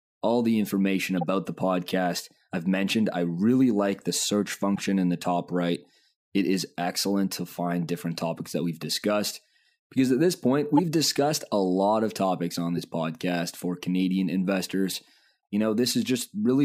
all the information about the podcast I've mentioned. I really like the search function in the top right. It is excellent to find different topics that we've discussed because at this point, we've discussed a lot of topics on this podcast for Canadian investors. You know, this is just really